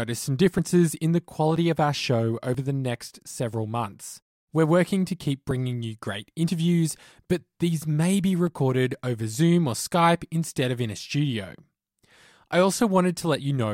notice some differences in the quality of our show over the next several months. We're working to keep bringing you great interviews, but these may be recorded over Zoom or Skype instead of in a studio. I also wanted to let you know